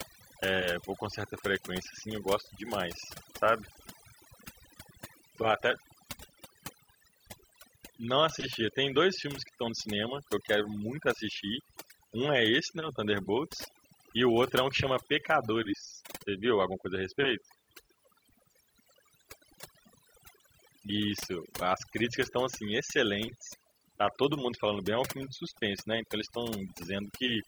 é, vou com certa frequência, assim, eu gosto demais, sabe? Tô até não assisti. Tem dois filmes que estão no cinema que eu quero muito assistir. Um é esse, né, o Thunderbolts, e o outro é um que chama Pecadores. Você viu alguma coisa a respeito? Isso, as críticas estão assim excelentes. Tá todo mundo falando bem, é um filme de suspense, né? Então eles estão dizendo que